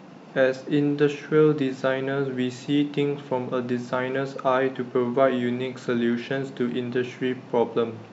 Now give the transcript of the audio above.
as industrial designers we see things from A designer's eye to provide unique solutions to industry problems